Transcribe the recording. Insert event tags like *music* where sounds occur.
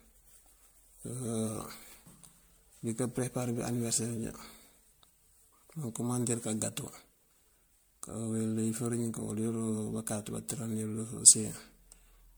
*hesitation* biká përeparir aniberëser njí. Mankumandir kagato kaweli farin kawël bakáaţ batërarin yël use